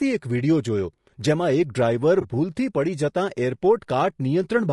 એક વીડિયો જોયો જેમાં એક ડ્રાઈવર ભૂલથી પડી જતાં એરપોર્ટ કાર્ટ નિયંત્રણ